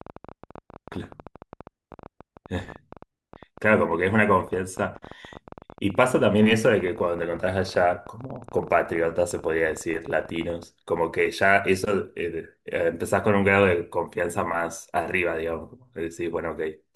claro, claro, como que es una confianza. Y pasa también eso de que cuando te encontrás allá, como compatriotas, se podría decir, latinos, como que ya eso, eh, eh, empezás con un grado de confianza más arriba, digamos. como que Decís, bueno, ok, estamos